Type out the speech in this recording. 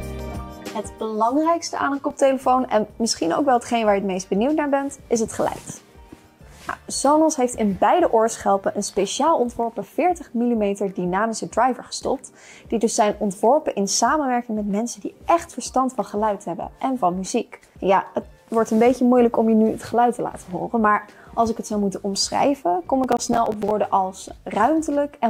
Het belangrijkste aan een koptelefoon en misschien ook wel hetgeen waar je het meest benieuwd naar bent, is het geluid. Nou, Sonos heeft in beide oorschelpen een speciaal ontworpen 40 mm dynamische driver gestopt, die dus zijn ontworpen in samenwerking met mensen die echt verstand van geluid hebben en van muziek. Ja, het wordt een beetje moeilijk om je nu het geluid te laten horen, maar als ik het zou moeten omschrijven, kom ik al snel op woorden als ruimtelijk en